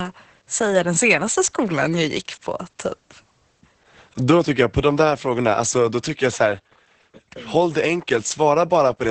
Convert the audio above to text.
säga den senaste skolan jag gick på, typ. Då tycker jag, på de där frågorna, alltså då tycker jag så här, håll det enkelt, svara bara på det